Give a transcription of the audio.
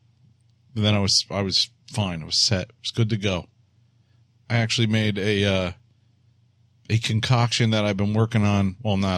And then I was I was fine. I was set. It was good to go. I actually made a uh, a concoction that I've been working on. Well, not